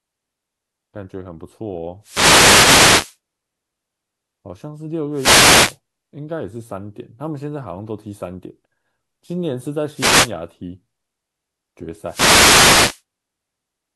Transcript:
感觉很不错哦，好像是六月一号，应该也是三点。他们现在好像都踢三点，今年是在西班牙踢决赛，